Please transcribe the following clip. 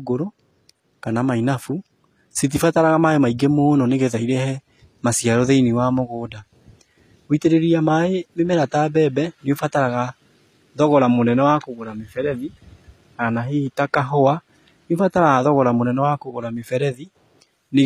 kana mainabu citibataraga maaĩ maingĩ mũno nĩgetha irehe maciaro thĩiniĩ wa mũgũnda. Gwĩitĩrĩria maaĩ mĩmera ta mbembe nĩũbataraga thogora mũnene wakũgũra mĩberethi kana hihi ta kahũa, cibataraga thogora mũnene wa kũgũra mĩberethi